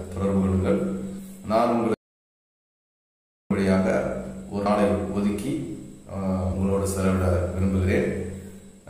தொடர்பு கொள்ளுங்கள் நான் உங்களுக்கு கொடுக்கும்படியாக ஒரு நாளை ஒதுக்கி உங்களோட செலவிட விரும்புகிறேன்